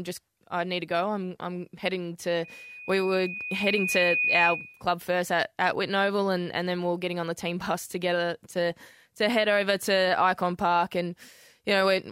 just, I need to go. I'm, I'm heading to. We were heading to our club first at, at Whitten Oval, and, and then we are getting on the team bus together to to head over to Ikon Park. And you know, when